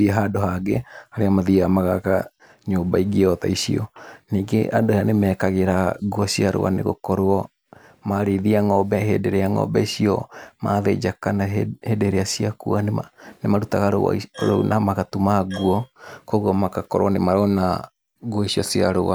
handũ hangĩ, mathiyaga magaka nyũmba ingĩ o ta icio. Ningĩ andũ aya nĩmekĩraga nguo cia rũa nĩgũkorwo marĩithia ng'ombe hĩndĩ ĩrĩa ng'ombe icio mathĩnja kana hĩndĩ ĩrĩa cia kuua nĩmarutaga rũa rũu na magatuma nguo koguo magakorwo nĩmarona nguo icio cia rũa